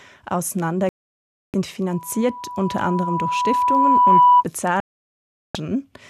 auseinandergehen. sind finanziert unter anderem durch Stiftungen und bezahlen Gagen.